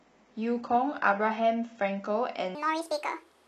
Eu Kong Abraham Frankel and Maurice Baker